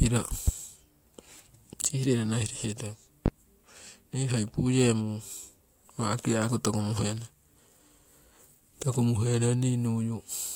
piro sihiriro nohirihe tong nii hoi pu'uye mung nawa' kiyaku toku muhenong. Toku muhenong nii nuyu